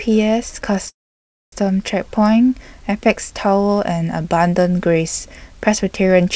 P S Custom Checkpoint Apex Tower and Abundant Grace Presbyterian